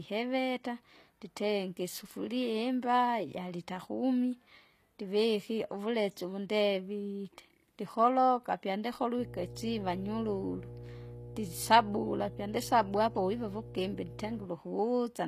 ndiheveta, nditenge isufuria imba jalita kumi! ndiviki uvuletsi uvundevite, ndikoloka, apyandiholwike itsiva nyururu. Ndisabula apyandisabue apyandisabue apo hivohivo kimbe ntengule ukuvusa